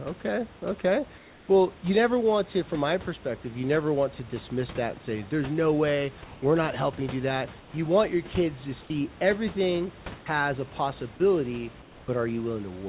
Okay, okay. Well, you never want to, from my perspective, you never want to dismiss that and say, there's no way we're not helping do that. You want your kids to see everything has a possibility, but are you willing to